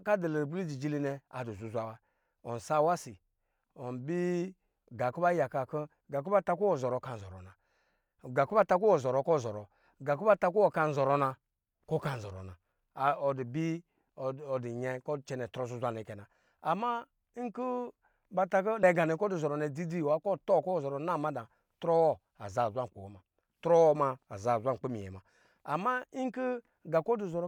kɔ adɔ ribli jijili nɛ adɔ zuzwa wa ɔnsa awa si ɔnbɛ nga kɔ ba yaka kɔ nga kɔbata kɔ wɔ zɔrɔ kɔ ɔzɔrɔ nga kɔ ba ta kɔ wɔ kan zɔrɔ nakɔ ɔkan zɔrɔ na ɔdi nyɛ kɔ acɛnɛ ɔtrɔ zuzwa nɛ kɛ na ama nkɔ ba ta kɔ lɛ nganɛ kɔ ɔdu zɔrɔ a dzidziwa ɔtɔ kɔ ɔzɔrɔ na mada trɔwɔ aza zwa nkpi wɔ muna trɔ wɔ aza zwa nkpi miyɛ ma ama nkɔ nga kɔ ɔzɔrɔ